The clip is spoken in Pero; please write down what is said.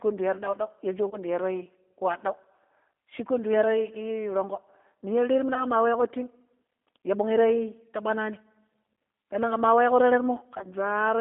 ndi yuweroi ɗou-ɗou ya shoƙho ndii yuweroi ƙuaɗɗau shiƙƙo ndii yuweroi ii ranƙha, naƙo ma weƙo thing ninya ma wanna mi ya ɓongii ta kpanani, peneg ƙema weƙo teretmmo ƙen scwanna, ƙen scwaron